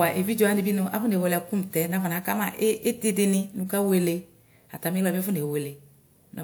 evidze wani bɩ nʋ afɔnewele ɛkʋ mʋtɛ nafɔnakama itidini nʋ kawele atamiɣla bi akɔnewele nɔbi